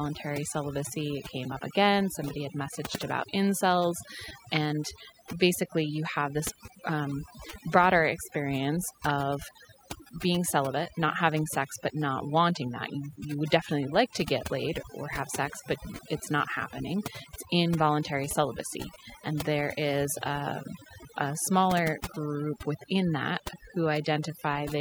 involuntary celibacy. It came up again. Somebody had messaged about incels. And basically, you have this um, broader experience of being celibate, not having sex, but not wanting that. You you would definitely like to get laid or have sex, but it's not happening. It's involuntary celibacy, and there is um, a smaller group within that who identify the